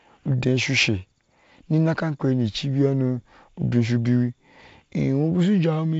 udɛɛ shushe ni nake kpei ni icibi hano usin shu biwi eeŋo bishu jaw ine